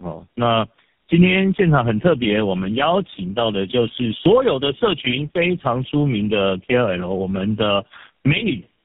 哦。那今天现场很特别，我们邀请到的就是所有的社群非常出名的 KOL，我们的美女